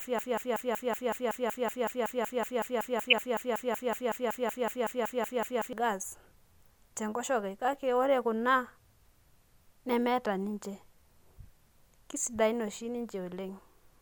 gas tenkoshoke. Kake ore kuna, nemeeta ninche. Kisidain oshi ninche oleng'.